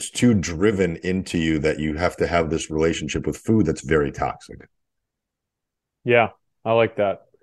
too driven into you that you have to have this relationship with food that's very toxic. Yeah, I like that.